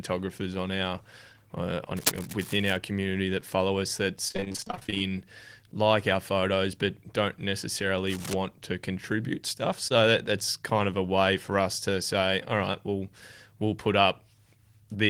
photographers on our uh, on, within our community that follow us that send stuff in, like our photos, but don't necessarily want to contribute stuff. So that, that's kind of a way for us to say, all right, well, we'll put up this